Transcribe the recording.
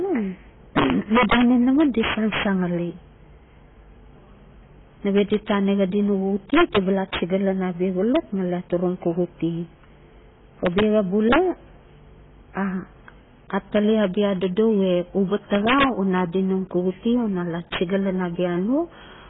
no dan inaman di san zan ngali nawe di tan a xadi no xuxute di ba la chiga lan abia xolot ngali aturung xoxo fe. O biaxa bula atali abia adodo we uba taxa una adi num xuxute una la chiga lan abia anua